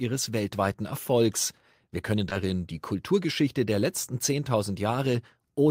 ihres weltweiten Erfolgs. Wir können darin die Kulturgeschichte der letzten 10.000 Jahre